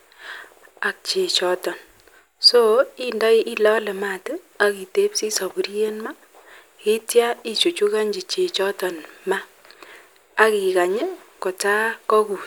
AK chechoton AK koyache ilal mat akitebsi saburiet mat ita ichuchuganji chechoton mat akikany kotakokut